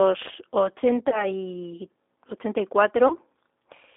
1984,